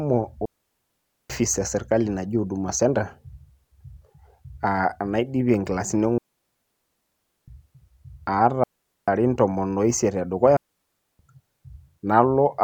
office e sirkali naji huduma center, aa enaidipie inkilasini onguan aata ilarin tomon oisiet o dukuya, nalo